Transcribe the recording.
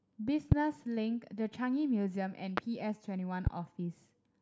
Business Link The Changi Museum and P S Twenty One Office